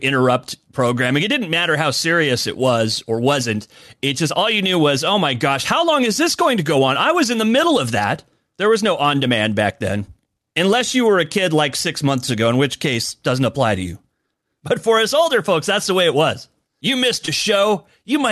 interrupt programming. It didn't matter how serious it was or wasn't. It just all you knew was, oh my gosh, how long is this going to go on? I was in the middle of that. There was no on demand back then, unless you were a kid like six months ago, in which case doesn't apply to you. But for us older folks, that's the way it was. You missed a show, you might